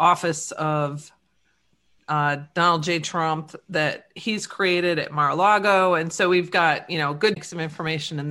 office of uh, Donald J. Trump that he's created at Mar-a-Lago, and so we've got you know a good mix of information in